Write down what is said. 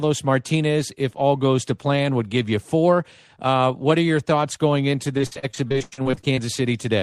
Carlos Martinez, if all goes to plan, would give you four. Uh, what are your thoughts going into this exhibition with Kansas City today?